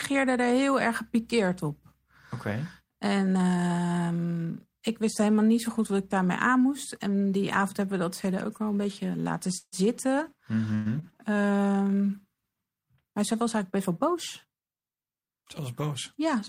reageerde er heel erg gepikeerd op. Oké. En ehm, ik wist helemaal niet zo goed wat ik daarmee aan moest. En die avond hebben we dat verder ook wel een beetje laten zitten. Mhm. Ehm, maar ze was eigenlijk best wel boos. Ze was boos? Ja, ze